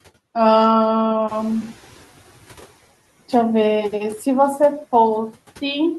Ahn, deixa eu ver. Se você fosse.